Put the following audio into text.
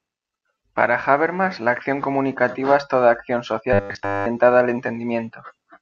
Para Habermas, la acción comunicativa es toda acción social que está orientada al entendimiento.